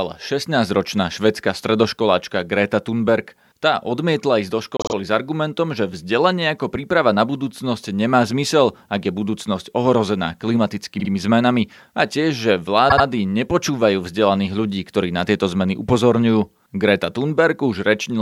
16-ročná švedská stredoškoláčka Greta Thunberg. Tá odmietla ísť do školy s argumentom, že vzdelanie ako príprava na budúcnosť nemá zmysel, ak je budúcnosť ohrozená klimatickými zmenami a tiež, že vlády nepočúvajú vzdelaných ľudí, ktorí na tieto zmeny upozorňujú. Greta Thunberg už rečnila